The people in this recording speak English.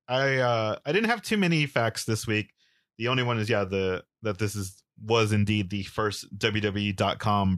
I uh, I didn't have too many facts this week. The only one is yeah the that this is was indeed the first WWE.com